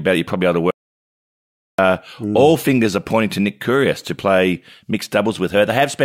about it, you're probably able to work uh, mm. all fingers are pointing to Nick Kyrgios to play mixed doubles with her. They have spent